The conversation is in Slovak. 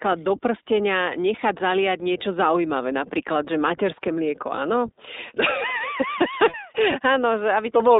do prstenia nechať zaliať niečo zaujímavé. Napríklad, že materské mlieko, áno? Áno, že aby... To bol